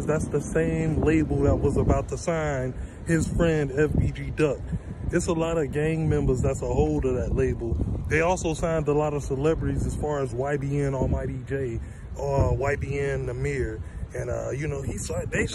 that's the same label that was about to sign his friend FBG Duck it's a lot of gang members that's a hold of that label. They also signed a lot of celebrities as far as YBN Almighty J, uh, YBN Nahmir. And, uh, you know, he they